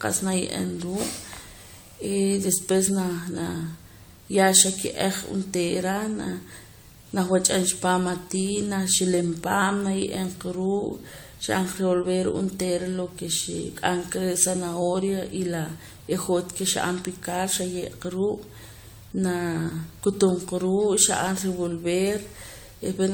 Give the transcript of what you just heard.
qaa'sa naye'em ruu' eh después na naa ya xake'aj onteera na nawach'am cha paam atii' naxilim paam naye'em qa ruu' xab'an qa revolver onteera lo ke xik'an ka zanahoria y la ejoota ke xa'an picar xaye'qa ruu' naa kutum qa ruu' xa'an revolver después